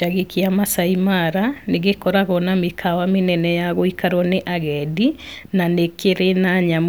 Gĩcagi kia Maasai Mara nĩ gĩkoragwo na mĩkawa mĩnene ya gũikarwo nĩ agendi, na nĩkĩrĩ na nyamũ